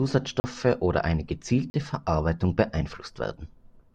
Zusatzstoffe oder eine gezielte Verarbeitung beeinflusst werden.